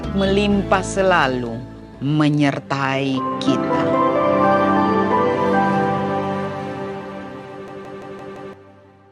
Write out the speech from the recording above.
melimpah selalu menyertai kita.